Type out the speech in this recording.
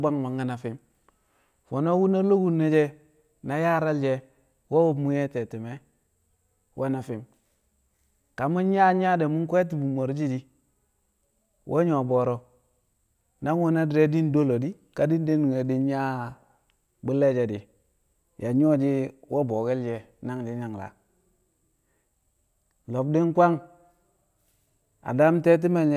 mangke̱ na fi̱m fo̱no̱ wu̱ na lo̱ku̱n she̱ na yaaral she̱ we̱ wu̱b mwi̱ye̱ a te̱ti̱me̱ we̱ na fi̱m ka mu̱ nyaa nyaa de̱ mu̱ kwe̱e̱ti̱ bu̱ mo̱r shi̱ di̱ we nyu̱wo̱ bo̱o̱ro̱ nangwu̱ na di̱re̱ di̱ dolo di̱ ka di̱ de nu̱nge̱ di̱ nyaa bu̱lle̱ she̱ di̱ yang nyu̱wo̱ shi̱ we̱ bo̱ke̱l she̱ nangshɪn nyangla lo̱b di̱ kwang a daam te̱ti̱me̱l